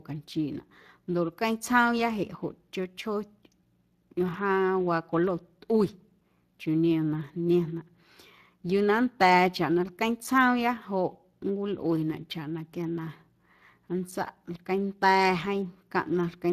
canchiiꞌnaꞌ ndoꞌ lquee tsjoomya jeꞌ joꞌ chjoo chjoo ajaaⁿ waa colo tꞌui chiuu niom na niomnaꞌ yuu na nnda̱a̱ chaꞌ na lqueeⁿ tsjoomya joꞌ nncwilꞌuenaꞌ chaꞌ na quia na nntsaꞌ lqueeⁿnda̱ jeeⁿ caꞌnaⁿ